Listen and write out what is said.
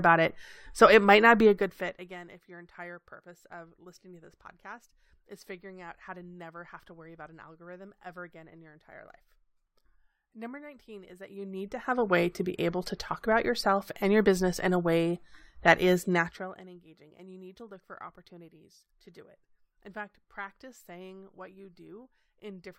about it. So it might not be a good fit, again, if your entire purpose of listening to this podcast is figuring out how to never have to worry about an algorithm ever again in your entire life. Number 19 is that you need to have a way to be able to talk about yourself and your business in a way that is natural and engaging, and you need to look for opportunities to do it. In fact, practice saying what you do in different